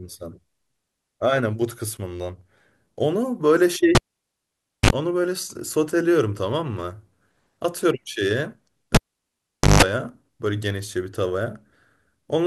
sen. Aynen but kısmından. Onu böyle şey, onu böyle s- soteliyorum tamam mı? Atıyorum şeye, tavaya, böyle genişçe bir tavaya. Onlar